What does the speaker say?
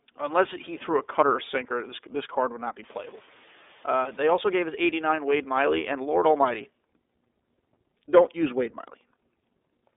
Unless he threw a cutter or sinker, this this card would not be playable. Uh, they also gave us 89 Wade Miley, and Lord Almighty, don't use Wade Miley.